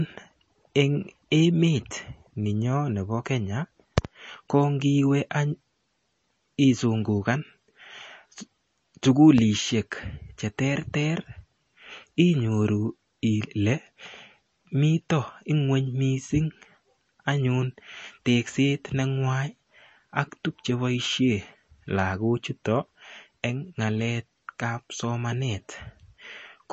eng emet ni nyoo nebo Kenya ko ngiwe anyun isungukan sukulishek che ter ter inyoru ile mito ng'weny mising anyun tekset nengwany ak tukche boishe lakochuto eng ng'alek ap somanet